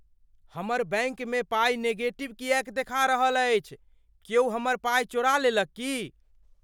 हमर बैंकमे पाइ नेगेटिवमे किएक देखा रहल अछि? क्यौ हमर पाइ चोरा लेलक की?